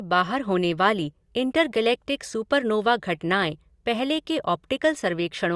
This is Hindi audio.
बाहर होने वाली इंटरगैलेक्टिक सुपरनोवा घएटनाएं पहले के ऑप्टिकल सर्वेक्षणों